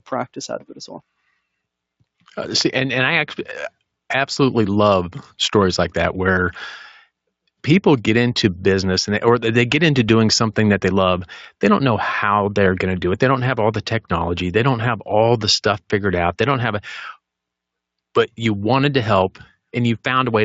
practice out of it as well. Uh, see, and, and I actually, absolutely love stories like that where people get into business and they, or they get into doing something that they love they don't know how they're going to do it they don't have all the technology they don't have all the stuff figured out they don't have a but you wanted to help and you found a way